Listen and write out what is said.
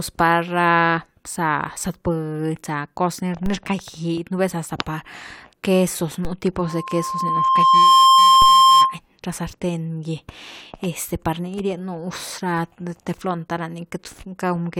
gus par ra bza, zetbudy, za, ra cos ni rckagid, nu ves hasta par quesos, nú tipos de quesos rni nu rckagid ni lañ-lañ ra sarten gy, este par ni rienu gus ra teflón te rani queity, como que